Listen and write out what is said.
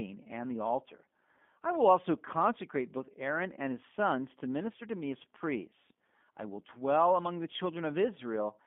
and the altar. I will also consecrate both Aaron and his sons to minister to me as priests. I will dwell among the children of Israel,